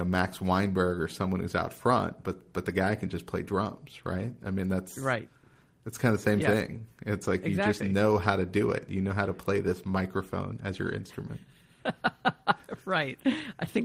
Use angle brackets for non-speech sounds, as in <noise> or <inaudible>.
Max Weinberg or someone who's out front, but but the guy can just play drums, right? I mean that's right. That's kind of the same yeah. thing. It's like exactly. you just know how to do it. You know how to play this microphone as your instrument. <laughs> right. I think